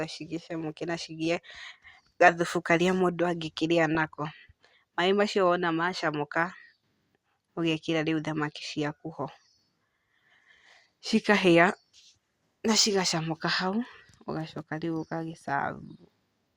cigĩcamũke na cigĩe gathubu karĩa mũndũ angĩkĩrĩa nako. Maĩ macio wona macamũka ũgekĩra rĩu thamaki ciaku ho, cikahĩa na cigacamũka hau, ũgacoka rĩu ũgagĩ serve